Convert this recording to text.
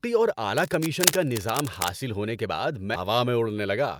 اور اعلی کمیشن کا نظام حاصل ہونے کے بعد ہوا میں اڑنے لگا۔